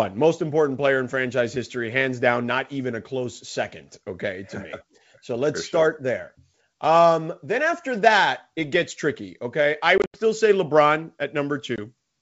one, most important player in franchise history, hands down, not even a close second. Okay, to me. So let's sure. start there. Um, then after that, it gets tricky. Okay, I would still say LeBron at number two.